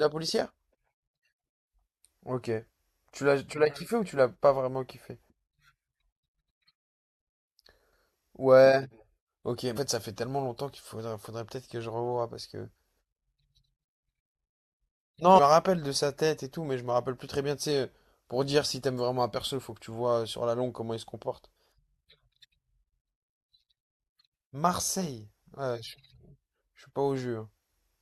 la policière? Ok. Tu l'as, tu l'as kiffé ou tu l'as pas vraiment kiffé? Ouais. Ok, mais fait ça fait tellement longtemps qu'il faudrait, faudrait peut-être que je revoie parce que. Non, me rappelle de sa tête et tout, mais je me rappelle plus très bien. Tu sais, euh, pour dire si t'aimes vraiment un perso, faut que tu vois euh, sur la longue comment il se comporte. Marseille. Ouais, je je suis pas au jeu. hein.